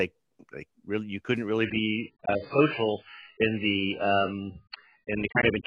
they, they really you couldn't really be uh, social in the um, in the kind of